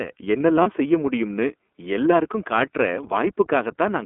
என்னல்லாம் செய்ய முடியும்னு எல்லாருக்கும் காட்டுற வாய்ப்புக்காகத்தான் நான்